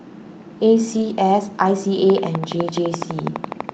A C S I C A and J J C